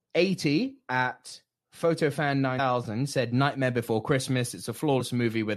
80 at PhotoFan9000 said Nightmare Before Christmas. It's a flawless movie with